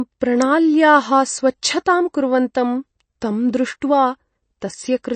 प्रणाल्याः स्वच्छतां कुर्वन्तं तं दृष्ट्वा, तस्य